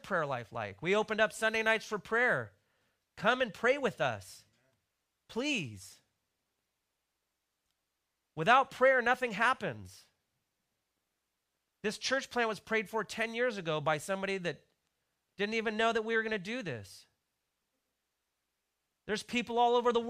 prayer life like? We opened up Sunday nights for prayer. Come and pray with us, please. Without prayer, nothing happens. This church plan was prayed for 10 years ago by somebody that didn't even know that we were going to do this. There's people all over the